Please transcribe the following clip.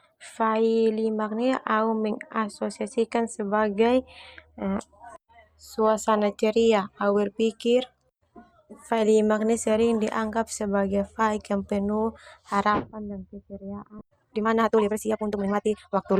Fai limak au mengasosiasikan sebagai suasana ceria. Au berpikir fai limak ni sering dianggap sebagai faik yang penuh harapan dan keceriaan di mana hataholi bersiap untuk menikmati waktu